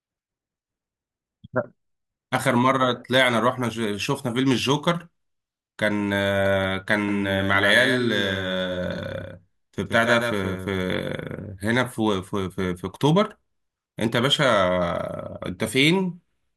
اخر مره طلعنا رحنا ش- شفنا فيلم الجوكر كان آه، كان آه، مع العيال آه، في بتاع ده في في هنا في في في, في اكتوبر انت يا باشا انت فين